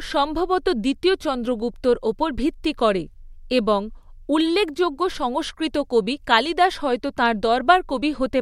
সম্ভবত দ্বিতীয় চন্দ্রগুপ্তর ওপর ভিত্তি করে এবং উল্লেখযোগ্য সংস্কৃত কবি কালিদাস হয়তো তাঁর দরবার কবি হতে